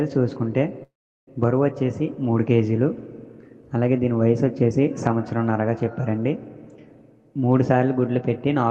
చూసుకుంటే బరువు వచ్చేసి మూడు కేజీలు అలాగే దీని వయసు వచ్చేసి సంవత్సరంన్నరగా చెప్పారండి మూడు సార్లు గుడ్లు పెట్టి